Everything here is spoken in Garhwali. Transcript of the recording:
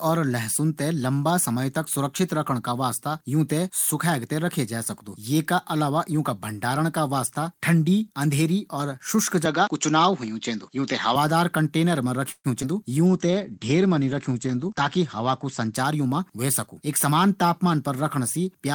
आलुओं थें लम्बा समय तक ताज़ा रखणा का वास्ता ऊँ थें फ्रीज़ मा नी रखियूँ चैन्दु। कच्चा आलू मा कई ज्यादा मात्रा मा स्टार्च होंदु। और ठंडा तापमान मा रखणा से स्टार्च